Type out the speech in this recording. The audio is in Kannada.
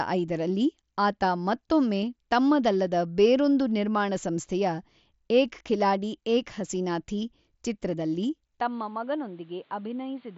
ಐದರಲ್ಲಿ ಆತ ಮತ್ತೊಮ್ಮೆ ತಮ್ಮದಲ್ಲದ ಬೇರೊಂದು ನಿರ್ಮಾಣ ಸಂಸ್ಥೆಯ ಏಕ್ ಖಿಲಾಡಿ ಏಕ್ ಹಸೀನಾ ಥೀ ಚಿತ್ರದಲ್ಲಿ ತಮ್ಮ ಮಗನೊಂದಿಗೆ ಅಭಿನಯಿಸಿದರು.